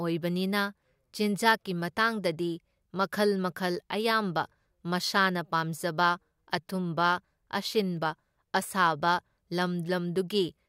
ꯑꯣꯢꯕꯅꯤꯅ ꯆꯤꯟꯖꯥꯛꯀꯤ ꯃꯇꯥꯡꯗꯗꯤ ꯃꯈꯜ ꯃꯈꯜ ꯑꯌꯥꯝꯕ ꯃꯁꯥꯅ ꯄꯥꯝꯖꯕ ꯑꯊꯨꯝꯕ, ꯑꯁꯤꯟꯕ, ꯑꯁꯥꯕ ꯂꯝ ꯂꯝꯗꯨꯒꯤ